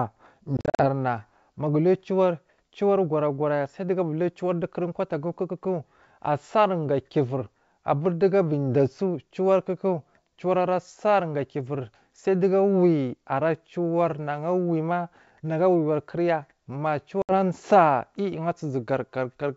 jayar na ciwar gora goraya maga uliya ciwar gora gora sai dawogu abaliya ciwar du kur kolagu a sari gokivir abundugu aba de so ciwar so ciwar asarin ga kivir sai dugu awi ara ciwar nagun awima naga awiwargurya ma ciwar ansa. Iyi iyi asuzukar kar